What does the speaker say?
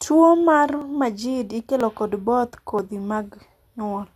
tuo mar Majeed ikelo kod both kodhi mag nyuol